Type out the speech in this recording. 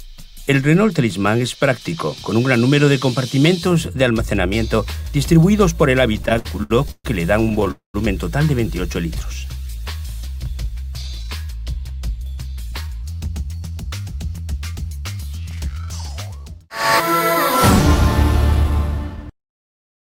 El Renault Talisman es práctico, con un gran número de compartimentos de almacenamiento distribuidos por el habitáculo que le dan un volumen total de 28 litros.